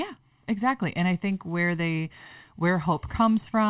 Yeah. Exactly. And I think where they where hope comes